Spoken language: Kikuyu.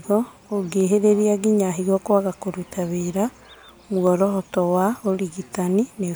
higo ũngĩhĩrĩria nginya higo kwaga kũruta wĩra, muoroto wa ũrigitani